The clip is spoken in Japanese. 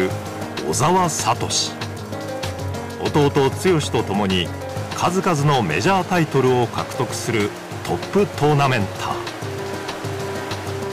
小沢聡弟剛と共に数々のメジャータイトルを獲得するトップトーナメンター